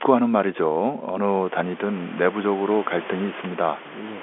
직구하는 말이죠. 어느 단위든 내부적으로 갈등이 있습니다. 예.